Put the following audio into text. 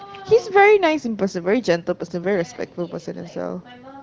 he's very nice in person very gentle person very respectful person himself